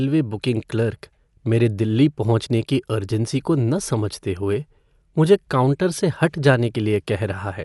Booking clerk मेरे दिल्ली पहुँचने की अर्जेंसी को न समझते हुए मुझे काउंटर से हट जाने के लिए कह रहा है।